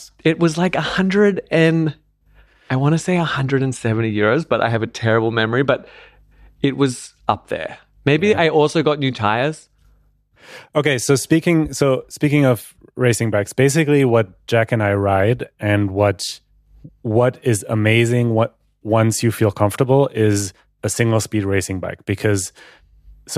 It was like a hundred and I want to say 170 euros, but I have a terrible memory. But it was up there. Maybe yeah. I also got new tires. Okay, so speaking so speaking of racing bikes, basically what Jack and I ride and what what is amazing, what once you feel comfortable is a single speed racing bike because so